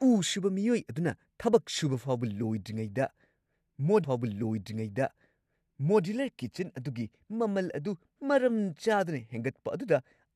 ꯎ-ꯁꯨꯕ ꯃꯤꯑꯣꯏ ꯑꯗꯨꯅ ꯊꯕꯛ ꯁꯨꯕ ꯐꯥꯎꯕ ꯂꯣꯏꯗ꯭ꯔꯤꯉꯩꯗ ꯃꯣꯗ꯭ꯌꯨꯂꯔ ꯀꯤꯆꯟ ꯑꯗꯨꯒꯤ ꯃꯃꯜ ꯑꯗꯨ ꯃꯔꯝ ꯆꯥꯗꯅ ꯍꯦꯟꯒꯠꯄ ꯑꯗꯨꯗ